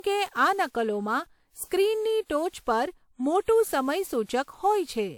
કે આ નકલોમાં સ્ક્રીનની ટોચ પર મોટું સમય સૂચક હોય છે.